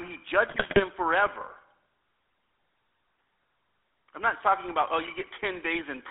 he judges them forever, I'm not talking about, oh, you get 10 days in